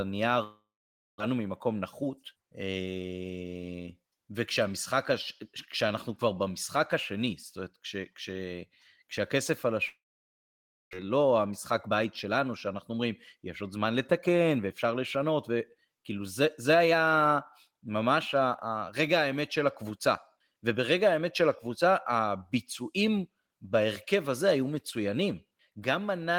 הנייר, באנו ממקום נחות. וכשהמשחק, הש... כשאנחנו כבר במשחק השני, זאת אומרת, כש... כש... כשהכסף על זה לא המשחק בית שלנו, שאנחנו אומרים, יש עוד זמן לתקן ואפשר לשנות, וכאילו זה, זה היה ממש רגע האמת של הקבוצה. וברגע האמת של הקבוצה, הביצועים בהרכב הזה היו מצוינים. גם מנענו